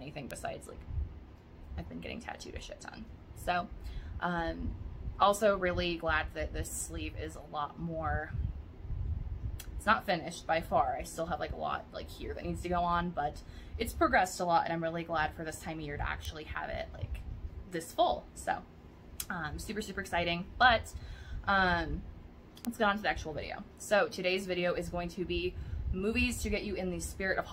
anything besides like, I've been getting tattooed a shit ton. So um, also really glad that this sleeve is a lot more, it's not finished by far. I still have like a lot like here that needs to go on, but it's progressed a lot and I'm really glad for this time of year to actually have it like this full. So um, super, super exciting, but um, let's get on to the actual video. So today's video is going to be movies to get you in the spirit of